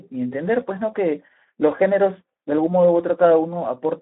y entender, pues, ¿no? Que los géneros, de algún modo u otro, cada uno aporta